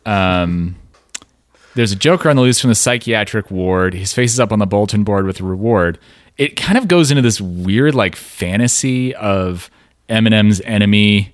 Um, there's a Joker on the loose from the psychiatric ward. His face is up on the bulletin board with a reward. It kind of goes into this weird like fantasy of Eminem's enemy.